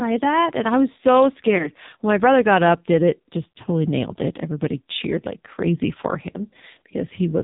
that." And I was so scared. When my brother got up, did it, just totally nailed it. Everybody cheered like crazy for him because he was